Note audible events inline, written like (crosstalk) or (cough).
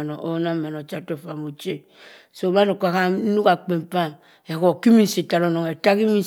onang mina ocha tok ffa mochi e. (unintelligible) sinaughi akpen pam, ehorr kiminsi tara onong ettah kiminshi.